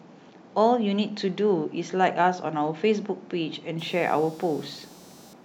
all you need to do is like us on our Facebook page and share our post